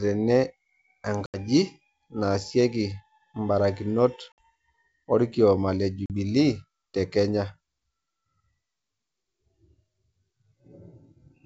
tene enkaji naasieki imbarakinot olkioma le jubilee te Kenya.